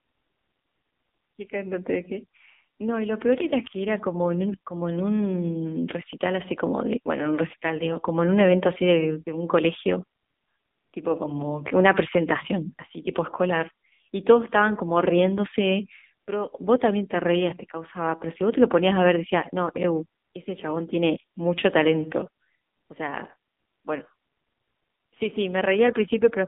¿Qué cantante de qué? No, y lo peor era que era como en un, como en un recital así como de... Bueno, en un recital, digo, como en un evento así de, de un colegio, tipo como que una presentación, así tipo escolar. Y todos estaban como riéndose, pero vos también te reías, te causaba... Pero si vos te lo ponías a ver, decías, no, eu, ese chabón tiene mucho talento. O sea... Bueno, Sí, sí, me reía al principio, pero